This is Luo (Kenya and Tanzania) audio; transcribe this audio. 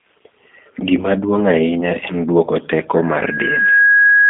Gima duong' ahinya en duoko teko mar del